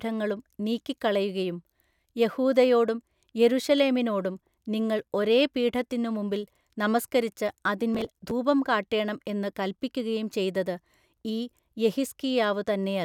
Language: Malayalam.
നീക്കിക്കളകയും യെഹൂദയോടും യെരൂശലേമിനോടും നിങ്ങൾ ഒരേ പീഠത്തിന്നു മുമ്പിൽ നമസ്കരിച്ചു അതിന്മേൽ ധൂപം കാട്ടേണം എന്നു കല്പിക്കയും ചെയ്തതു ഈ യെഹിസ്കീയാവു തന്നേയല്ലോ.